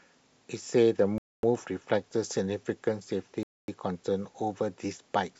it's said the move reflects the significant safety concerns over these bikes